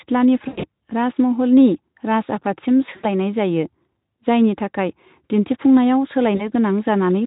सिथ्लानिफ्राय राजमहलनि राज आफादसिम सोलायनाय जायो, जायनि थाखाय दिन्थिफुंनायाव सोलायनो गोनां जानानै